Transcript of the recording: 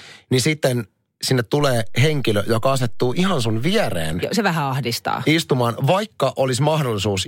niin sitten sinne tulee henkilö, joka asettuu ihan sun viereen. Joo, se vähän ahdistaa. Istumaan, vaikka olisi mahdollisuus